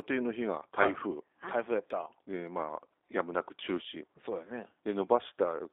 定の日が台風、台風やったでまあやむなく中止そうやねで伸ばした翌